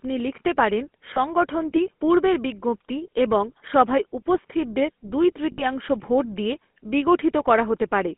আপনি লিখতে পারেন, 'সংগঠনটি পূর্বের বিজ্ঞপ্তি এবং সভায় উপস্থিতদের দুই তৃতীয়াংশ ভোট দিয়ে বিগঠিত করা হতে পারে'।